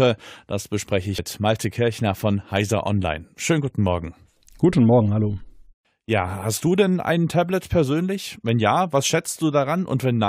das bespreche ich mit Malte Kirchner von Heiser Online. Schönen guten Morgen. Guten Morgen, hallo. Ja, hast du denn ein Tablet persönlich? Wenn ja, was schätzt du daran? Und wenn